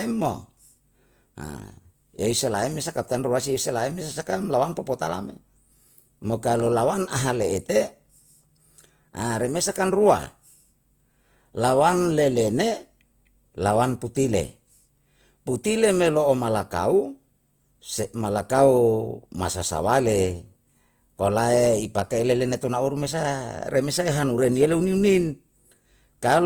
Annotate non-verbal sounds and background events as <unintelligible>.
<unintelligible> <hesitation> ei selaem kapitan ruasi uselaem isasaka lawam popotala me, mo kalu lawan ahale'ete <hesitation> remesa kan rua, lawan lelene, lawan putile, putile me lo'o malakau, malakau masasawale, kolae ipake lelena tuna uru me saha, remesa ehanurenielu niu nin,